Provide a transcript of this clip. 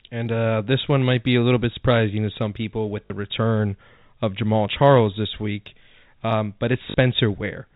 And uh, this one might be a little bit surprising to some people with the return of Jamaal Charles this week, um, but it's Spencer Ware.